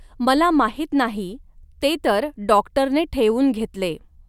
मला माहित नाही, ते तर डॉक्टरने ठेवून घेतले.